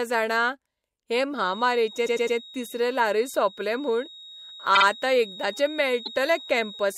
जाणा, हे म्हामारेचें तिसरें ल्हारय सोंपलें म्हूण. आतां एकदांचें मेळटलें कॅम्पसांत